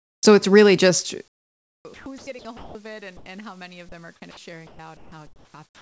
so it's really just who's getting a of it and, and how many of them are kind sharing it out and how it gets popular